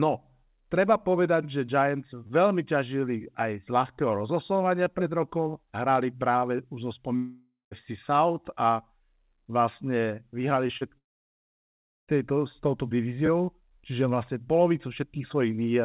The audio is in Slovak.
No, treba povedať, že Giants veľmi ťažili aj z ľahkého rozoslovania pred rokom, hrali práve už zo spomínanú AFC South a vlastne vyhrali všetky tejto, s touto divíziou, čiže vlastne polovicu všetkých svojich výher